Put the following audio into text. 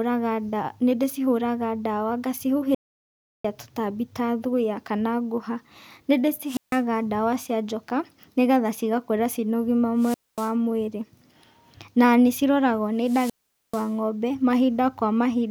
nda nĩ ndĩcihũraga ndawa, ngacihuhĩra cia tũtambi ta thuya, kana ngũha, nĩ ndĩciheyaga ndawa cia njoka, nĩgetha cigakorwo ciĩna ũgima mwĩrĩ, na niciroragwo nĩ ng'ombe, mahinda kwa mahinda